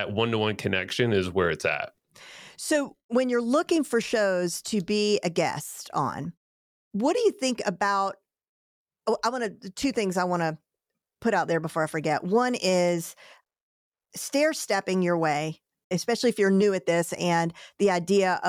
that one to one connection is where it's at. So, when you're looking for shows to be a guest on, what do you think about? Oh, I want to two things I want to put out there before I forget. One is stair stepping your way, especially if you're new at this, and the idea